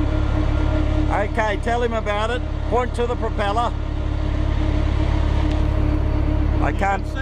Okay, tell him about it. Point to the propeller. I can't see